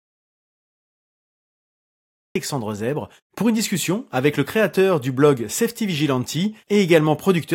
Alexandre Zèbre, pour une discussion avec le créateur du blog Safety Vigilanti et également producteur